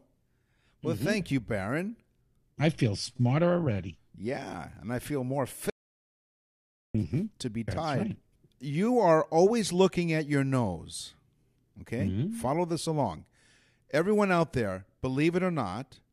Well, mm-hmm. thank you, Baron. I feel smarter already. Yeah, and I feel more fit mm-hmm. to be That's tied. Right you are always looking at your nose. Okay? Mm-hmm. Follow this along. Everyone out there, believe it or not,